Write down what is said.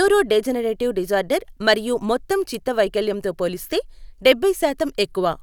Neurodegenerative disorder మరియు మొత్తం చిత్త వైకల్యంతో పోలిస్తే డబ్బై శాతం ఎక్కువ.